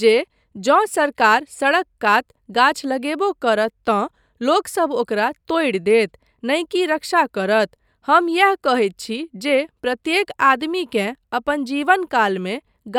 जे जँ सरकार सड़क कात गाछ लगेबो करत तँ लोकसब ओकरा तोड़ि देत नहि की रक्षा करत , हम यैह कहैत छी जे प्रत्येक आदमीकेँ अपन जीवनकालमे